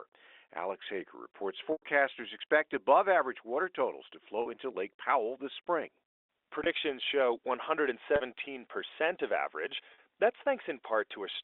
Alex Hager reports forecasters expect above average water totals to flow into Lake Powell this spring. Predictions show 117% of average. That's thanks in part to a